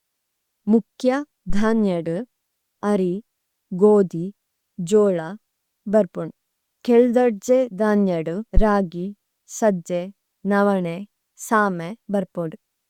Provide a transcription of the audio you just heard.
മുക്യ ദാഞെഡു, അഡി, ഗോദി, ജോലാ, ബര്പണു। കെള്ഡാച്ചെ ദാഞെഡു, രാഗി, സജ്ജേ, നവനെ, സാമെ, ബര്പണു।